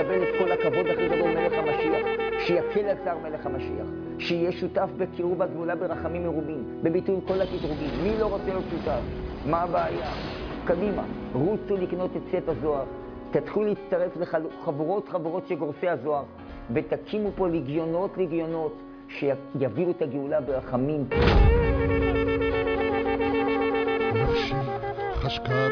יקבל את כל הכבוד הכי גדול מלך המשיח, שיקל על צער מלך המשיח, שיהיה שותף בקירוב הגאולה ברחמים מרובים, בביטול כל הקטרוגים. מי לא רוצה להיות שותף? מה הבעיה? קדימה, רוצו לקנות את סט הזוהר, תתחילו להצטרף לחבורות חברות של גורסי הזוהר, ותקימו פה לגיונות לגיונות שיביאו את הגאולה ברחמים. נפשי חשקה